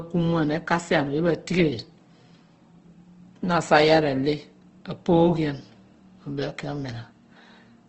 kumeen ma kasien atigheel nasa iyaar ale pooghian kuo ki umina